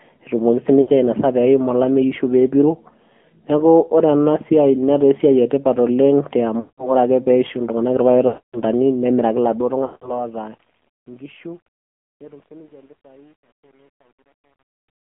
etumoki siinche ainasa peim olameyu ashu peepiru. Neeku ore ena siai netaa esiai e tipat oleng' te amu ore ake peishu iltung'anak irpaek mukundani nemiraki iladuo tung'anak loota inkishu , netum sininche impisai ashu nifaidika siinche inaduo kishu